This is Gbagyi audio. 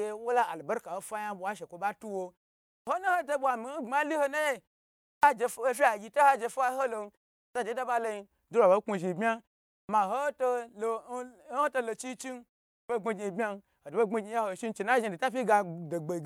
wa arbe rika ofaya yan bwa n shekwo ba tuwo nho nhoto bwa mi n gbmali ho nnayi haje ofye toha je fayi lon aze ye da ba lo yi dole ba knu zhi n bma ama oho to lo un chi chin hotobogbni gyn nbma n yan ho sho chena zhi litafi ga dogboge